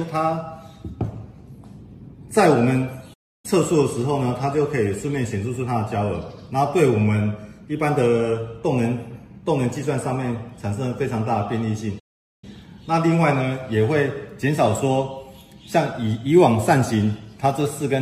它。在我们测速的时候呢，它就可以顺便显示出它的焦耳，那对我们一般的动能动能计算上面产生了非常大的便利性。那另外呢，也会减少说像以以往扇形，它这四根